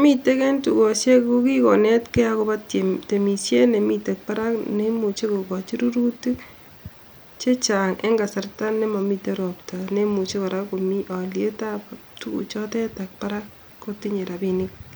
chemite tokosiek kuk kikonetkei akobo temisietab nemite barak nemochi kokochi rururtik chechang eng kasarta ne momite ropta neimuchi kora komi aliet ab tukuk chote ab barak kotinye rabinik